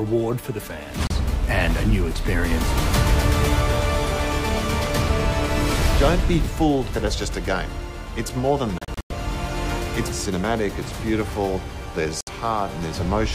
reward for the fans and a new experience. Don't be fooled that it's just a game. It's more than that. It's cinematic, it's beautiful, there's heart and there's emotion.